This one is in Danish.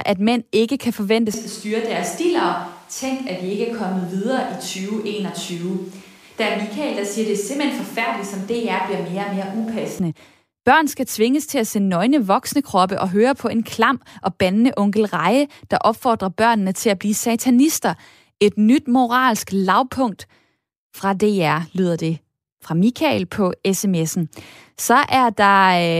at mænd ikke kan forventes at styre deres stillere? Tænk, at vi ikke er kommet videre i 2021. Der er Michael, der siger, at det er simpelthen forfærdeligt, som DR bliver mere og mere upassende. Børn skal tvinges til at se nøgne voksne kroppe og høre på en klam og bandende onkel Reje, der opfordrer børnene til at blive satanister. Et nyt moralsk lavpunkt fra DR, lyder det fra Michael på sms'en. Så er der øh,